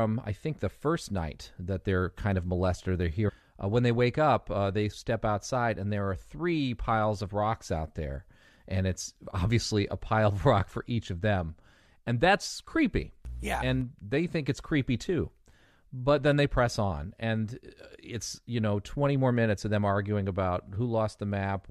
I think the first night that they're kind of molested, they're hearing Uh, when they wake up, uh, they step outside, and there are three piles of rocks out there, and it's obviously a pile of rock for each of them, and that's creepy. Yeah. And they think it's creepy too. But then they press on, and uh, it's you know twenty more minutes of them arguing about who lost the map,